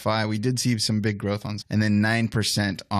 We did see some big growth on And then 9%